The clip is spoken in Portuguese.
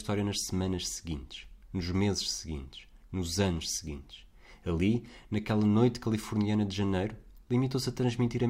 história nas semanas seguintes, nos meses seguintes, nos anos seguintes. Ali, naquela noite californiana de janeiro, limitou-se a transmitir a